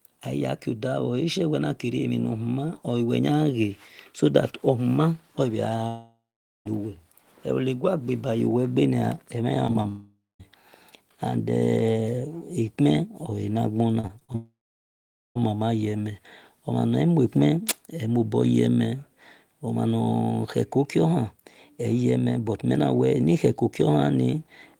aya kio dalo oleye emhi nor huma olu wel yan gha-ghe so that ohuman obhe gha leluwel ebho ne-gua gbe-bu-vo-wel gbeni emhenian omumu omhan ne mama yel mel omhan nor kheko kio han e mobo yeme mhe na wel eni khevo kio yan ni